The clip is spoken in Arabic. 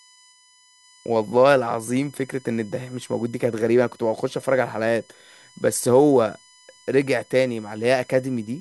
والله العظيم فكرة ان الدحيح مش موجود دي كانت غريبة انا كنت بخش اتفرج على الحلقات بس هو رجع تاني مع اللي هي اكاديمي دي